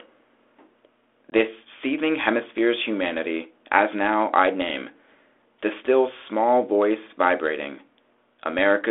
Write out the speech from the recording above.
This seething hemisphere's humanity, as now I'd name, the still small voice vibrating, America's